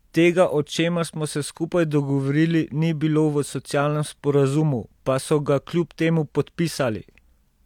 Tega, o čemer smo se skupaj dogovorili, ni bilo v socialnem sporazumu, pa so ga kljub temu podpisali.